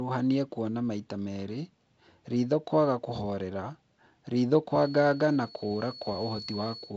makuruhanie kuona maita merĩ, ritho kwaga kũhorera, ritho kwanganga na kũra kwa ũhoti wa